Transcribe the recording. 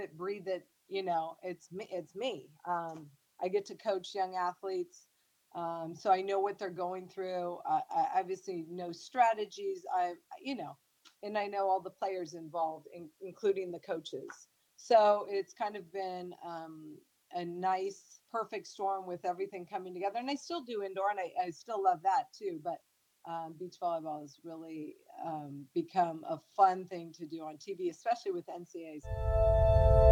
it, breathe it. You know, it's me. It's me. Um, I get to coach young athletes. Um, so I know what they're going through. I, uh, I uh, obviously know strategies. I, you know, and I know all the players involved, in, including the coaches. So it's kind of been um, a nice, perfect storm with everything coming together. And I still do indoor, and I, I still love that too. But um, beach volleyball has really um, become a fun thing to do on TV, especially with NCAAs.